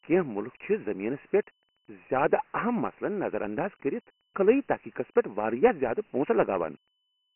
کینٛہہ ملک چھ زمینس پیٹھ زیادٕ اہم مسلن نظر انداز کٔرِتھ خلٲیی تحقیقس پیٹھ واریاہ زیادٕ پونسہٕ لگاوان۔